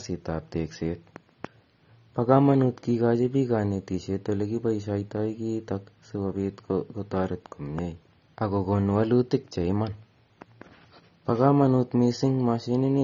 kasitap tekset. Pa kamanut kikachi pik kanetishet olekipoisheitai kiitok asikopit kotaret komye ako kon walutik che iman. Pa kamanut missing' mashininitok